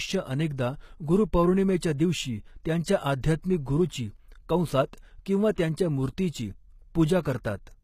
शिष्य अनेकदा गुरु पौर्णिमेच्या दिवशी त्यांच्या आध्यात्मिक गुरुची कंसात किंवा त्यांच्या मूर्तीची पूजा करतात.